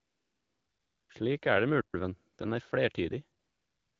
Slik er det med ulven - den er flertydig.